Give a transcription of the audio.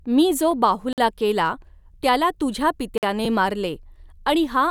मी जो बाहुला केला, त्याला तुझ्या पित्याने मारले आणि हा